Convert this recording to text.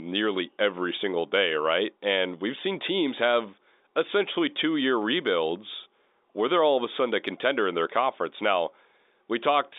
nearly every single day, right? And we've seen teams have essentially two year rebuilds where they're all of a sudden a contender in their conference. Now, we talked